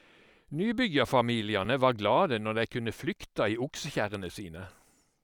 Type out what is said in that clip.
Nybyggjarfamiliane var glade når dei kunne flykta i oksekjerrene sine.